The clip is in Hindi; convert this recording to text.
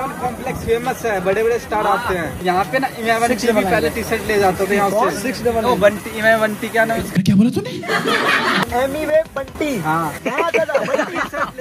कॉम्प्लेक्स फेमस है बड़े बड़े स्टार आते हैं यहाँ पे ना इमेवन e पहले टी शर्ट ले जाते थे e बंटी क्या नाम क्या बोला तूने एमी वे e बंटी हाँ। हाँ,